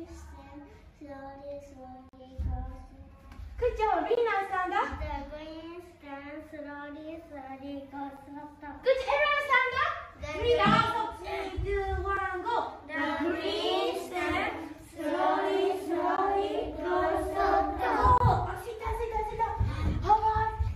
understand that? The green stands slowly, slowly goes up. everyone understand